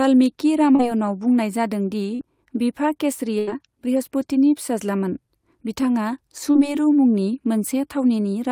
बाल्मिकि रामायनाव बुंनाय जादों दि बिफा केसरीआ बृहस्पतिनि फिसाज्लामोन, बिथाङा सुमेरु मुंनि मोनसे थावनिनि